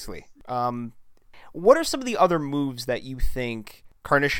nicely. Um, what are some of the other moves that you think Carnivus